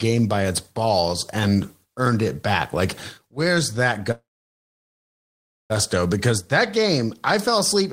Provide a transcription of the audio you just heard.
game by its balls and earned it back? Like, where's that gusto? Because that game, I fell asleep